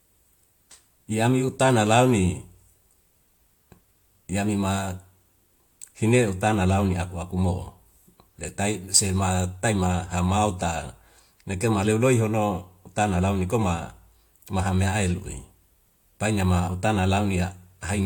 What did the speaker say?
Yami utana launi, yami ma hene utana launi aku akumo. Detai sema taima amau ta nakema leu loi hono utana launi koma mahame ailo'i. Pai nama utana launi aini